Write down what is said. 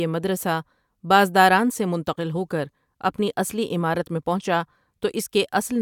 مدرسہ بازداران سے منتقل ہوکر اپنی اصلی عمارت میں پہنچا تو اس کے اصل